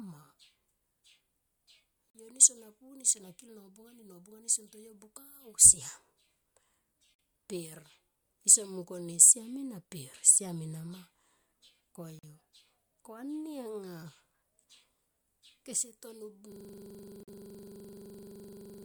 mma yoni so pu ni sona kil nobung ani nobung ani son to yo buka or siam per iso mungkone siam ena per siam enama koyu ko ani anga kese to no